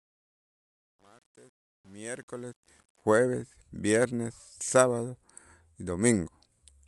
Lunes, martes, miércoles, jueves, viernes, sábado y domingo.